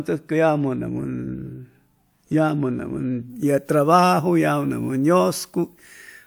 yamʉ nam trabaju yamʉnam ʉn yʉscuy